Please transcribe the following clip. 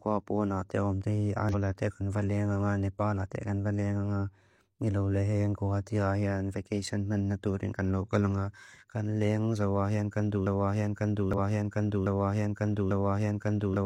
kua bú án áté áwánté hí ái áté kan valé ángá nipá án áté kan valé ángá. Ngiláulé héi ángú átí áhí áni vekeché na átú áté kan lóoká án áhí án kan lean hún záu áhí áni kan núú